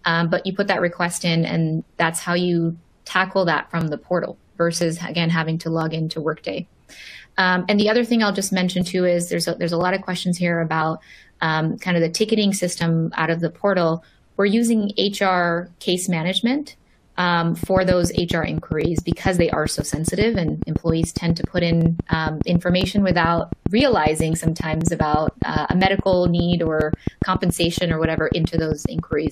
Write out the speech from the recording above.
Um, but you put that request in, and that's how you tackle that from the portal versus, again, having to log into Workday. Um, and the other thing I'll just mention too is there's a, there's a lot of questions here about um, kind of the ticketing system out of the portal we're using HR case management um, for those HR inquiries because they are so sensitive and employees tend to put in um, information without realizing sometimes about uh, a medical need or compensation or whatever into those inquiries.